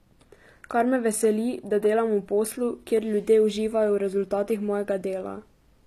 Kar me veseli, da delam v poslu, kjer ljudje uživajo v rezultatih mojega dela.